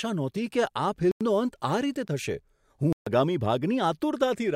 આશા નહોતી કે આ ફિલ્મનો અંત આ રીતે થશે. હું આગામી ભાગની આતુરતાથી